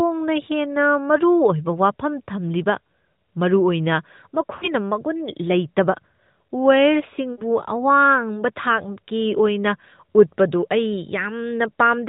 ꯍꯦꯟꯅ ꯃꯔꯨ ꯑꯣꯏꯕ ꯋꯥꯐꯝ ꯊꯝꯂꯤꯕ, ꯃꯔꯨꯑꯣꯏꯅ ꯃꯈꯣꯏꯅ ꯃꯒꯨꯟ ꯂꯩꯇꯕ ꯋꯥꯏꯌꯔꯁꯤꯡꯕꯨ ꯑꯋꯥꯡꯕ ꯊꯥꯛꯀꯤ ꯑꯣꯏꯅ ꯎꯠꯄꯗꯨ, ꯑꯩ ꯌꯥꯝꯅ ꯄꯥꯝꯗꯦ